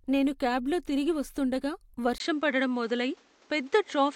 నేను క్యాబ్లో తిరిగి వస్తుండగా వర్షం పడడం మొదలై, పెద్ద ట్రాఫిక్